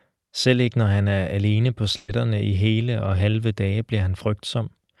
Selv ikke når han er alene på sletterne i hele og halve dage, bliver han frygtsom.